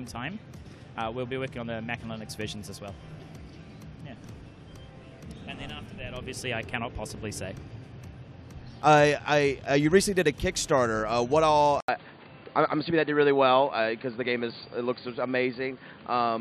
time, uh, we'll be working on the Mac and Linux versions as well. Yeah. And then after that, obviously, I cannot possibly say. I, I uh, you recently did a Kickstarter. Uh, what all? I'm assuming that did really well because uh, the game is it looks amazing. Um,